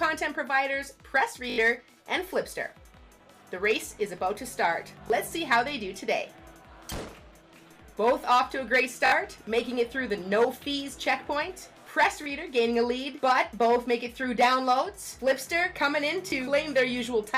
content providers, PressReader, and Flipster. The race is about to start. Let's see how they do today. Both off to a great start, making it through the no fees checkpoint. PressReader gaining a lead, but both make it through downloads. Flipster coming in to claim their usual